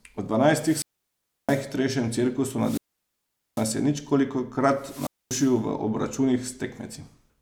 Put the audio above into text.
V dvanajstih najhitrejšem cirkusu je ničkolikokrat v obračunih s tekmeci.